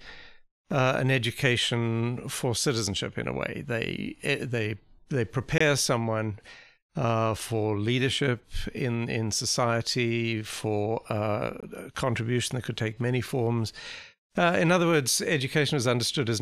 uh, an education for citizenship in a way. They eh, they they prepare someone uh, for leadership in in society, for uh, contribution that could take many forms. in other words, education was understood as